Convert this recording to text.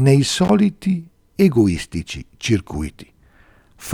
nei soliti egoistici circuiti.